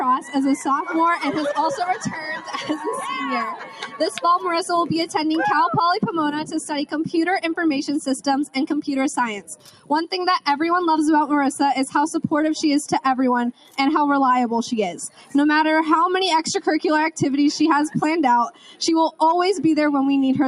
as a sophomore and has also returned as a this fall, Marissa will be attending Cal Poly Pomona to study computer information systems and computer science. One thing that everyone loves about Marissa is how supportive she is to everyone and how reliable she is. No matter how many extracurricular activities she has planned out, she will always be there when we need her